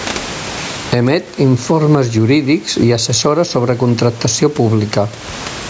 Emet informes jurídics i assessora sobre contractació pública.